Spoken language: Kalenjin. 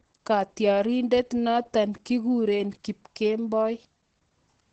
katyarindet notok kikuree Kipkemboi